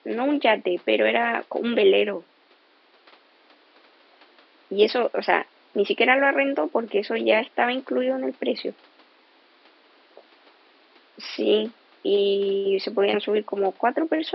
no un yate, pero era un velero. Y eso, o sea, ni siquiera lo arrendó porque eso ya estaba incluido en el precio. Sí, y se podían subir como cuatro personas